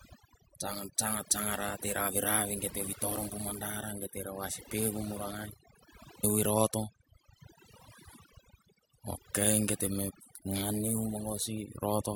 tsang tsang tsang ate ravirau gei te vitor bu mandar gei te ra vasi peuk morangai niu i rato. Ok geit te me nga mu mongoso i rato.